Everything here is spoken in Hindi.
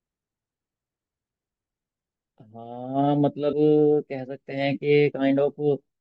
हाँ मतलब कह सकते हैं कि काइंड ऑफ